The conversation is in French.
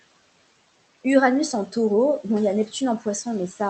Uranus en taureau, bon il y a Neptune en poisson, mais ça